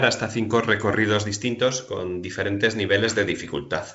hasta cinco recorridos distintos con diferentes niveles de dificultad.